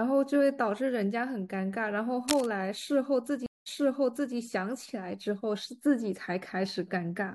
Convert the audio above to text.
后就会导致人家很尴尬。然后后来事后自己想起来之后，是自己才开始尴尬。